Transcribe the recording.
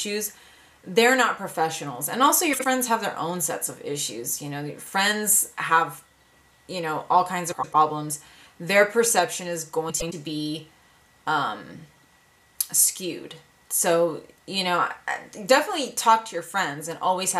issues they're not professionals and also your friends have their own sets of issues you know your friends have you know all kinds of problems their perception is going to be um, skewed. So you know, definitely talk to your friends and always